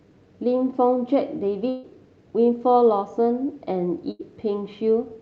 Lim Fong Jack David Wilfed Lawson and Yip Pin Xiu